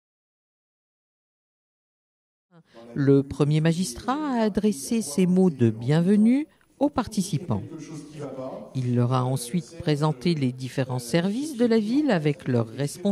rencontre qui se tenait au tram, le premier magistrat a adressé ses mots de bienvenue aux participants. Il leur a ensuite présenté les différents services de la ville avec leurs